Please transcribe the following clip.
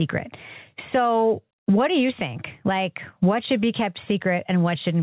secret. So, what do you think? Like, what should be kept secret and what shouldn't